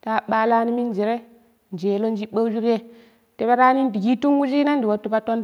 ta balla minjirai njelon shibaju tayei ta pirani ndikitun wucina ndi watu patton